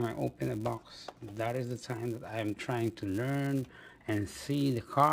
i open a box that is the time that i am trying to learn and see the card